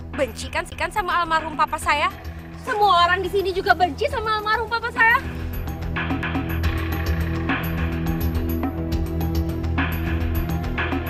Benci kan sama almarhum papa saya? Semua orang di sini juga benci sama almarhum papa saya.